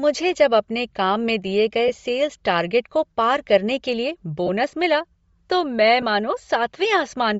मुझे जब अपने काम में दिये गए सेल्स टार्गेट को पार करने के लिए बोनस मिला तो मैं मानो सातवें आसमान